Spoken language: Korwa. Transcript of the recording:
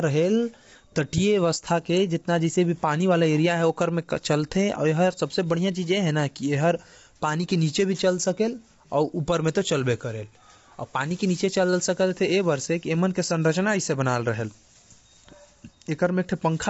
के होथे की ओ पानी के ऊपर अउ नीचे दोनों में चलथे। ओकर म एक ठो पंखा